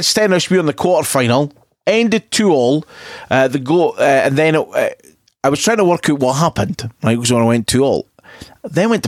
Stenhouse. We're in the quarter final. Ended 2 all. Uh, the goal, uh, and then it, uh, I was trying to work out what happened, right? Because when I went 2 all, then went to